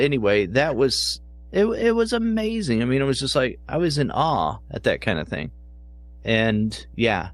anyway, that was it. It was amazing. I mean, it was just like I was in awe at that kind of thing, and yeah,